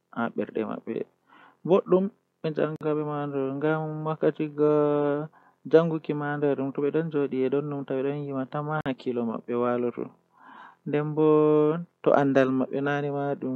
april mey jun pat don wuli habe julai lewru jei don feewi bo nangan nuvemba desemba janwari habe fabwari lewru jei burdaa hebugo ndiyam